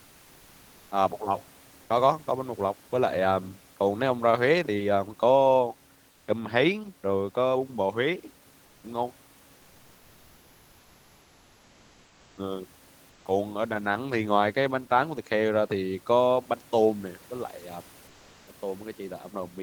à, bột lọc có có có bánh bột lọc với lại ờ, còn nếu ông ra Huế thì ờ, có cơm hến rồi có bún bò Huế cũng ngon Ờ. còn ở Đà Nẵng thì ngoài cái bánh tráng của thịt heo ra thì có bánh tôm này, với lại à, bánh tôm với cái chi là ẩm rồi mì